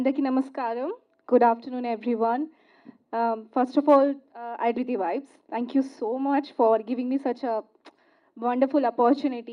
అందరికీ నమస్కారం good afternoon everyone first of all I'd నివృత్తి vibes thank you so much for giving me such a wonderful opportunity